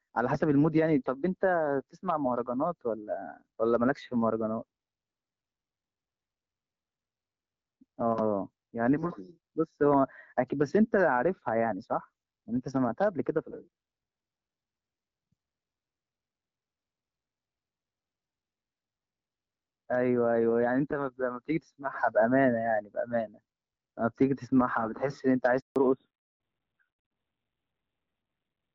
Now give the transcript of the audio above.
على حسب المود يعني طب انت بتسمع مهرجانات ولا ولا مالكش في مهرجانات اه يعني بص بص هو اكيد بس انت عارفها يعني صح يعني انت سمعتها قبل كده في ال- ايوه ايوه يعني انت لما بت- لما بتيجي تسمعها بامانه يعني بامانه لما بتيجي تسمعها بتحس ان انت عايز ترقص